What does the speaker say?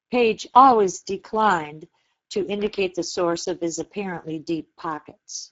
Page always declined to indicate the source of his apparently deep pockets.